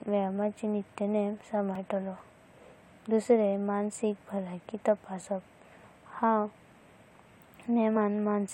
वयायामाची नित्येनेमां संभारातलो। दुसरे ये मनसिका बळयकी तपासपां हंव नेमाना मनसिका